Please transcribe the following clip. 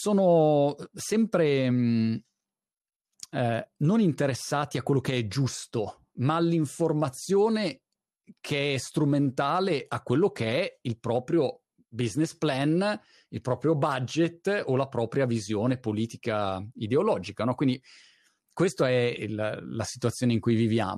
sono sempre... Mh, mhmm, eh, non interessati a quello che è giusto, ma all'informazione che è strumentale a quello che è il proprio business plan, il proprio budget o la propria visione politica ideologica. No? Quindi questa è il, la situazione in cui viviamo.